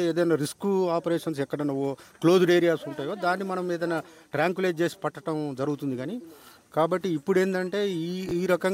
ఏదైనా risk operations ఎక్కడైనా closed areas ఉంటాయో దాన్ని మనం ఏదైనా ట్రాంక్విలైజ్ చేసి పట్టడం జరుగుతుంది కానీ కాబట్టి ఇప్పుడు ఏంటంటే ఈ ఈ రకంగా